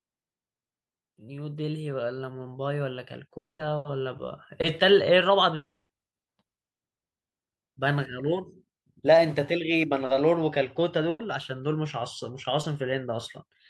نيو دلهي ولا مومباي ولا كالكوتا ولا بقى ايه التل... ايه الرابعة بنغالور لا انت تلغي بنغالور وكالكوتا دول عشان دول مش عاص... مش عاصم في الهند اصلا